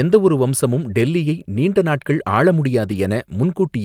எந்தஒரு வம்சமும் டெல்லியை நீண்ட நாட்கள் ஆள முடியாது என முன்கூட்டியே